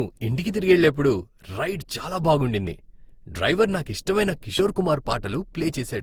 ఇంటికి తిరిగెళ్ళేప్పుడు రైడ్ చాలా బాగుండింది. డ్రైవర్ నాకిష్టమైన కిషోర్ కుమార్ పాటలు ప్లే చేశాడు.